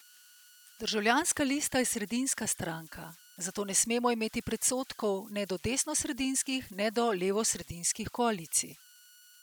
Državljanska lista je sredinska stranka, zato ne smemo imeti predsodkov ne do desnosredinskih ne do levosredinskih koalicij.